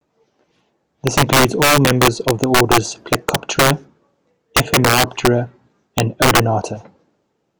This includes all members of the orders Plecoptera, Ephemeroptera, and Odonata.